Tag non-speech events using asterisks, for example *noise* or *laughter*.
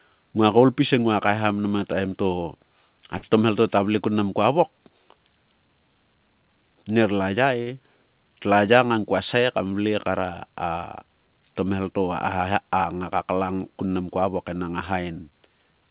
Ngua kaol pis he ngua kahea mnam a taim to a tom hel to ta vle kuin mnam kuo vok, nerola ya e. Tlua ya ngang kua sae kam vle kar a *unintelligible* tomhel to. *unintelligible* nga ka klang kun mnam kua vok enang a hain.